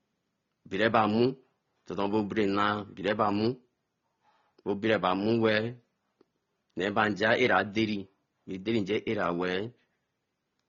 bireba mmi weeh, neeba njar eara ba dari, bae doerin nja eara weeh,